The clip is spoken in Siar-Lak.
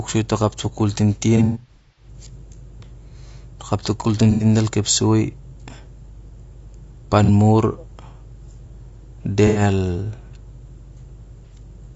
soi to kaptukul tin tin to kaptukul tintin del kepsoi. Ap an mur del,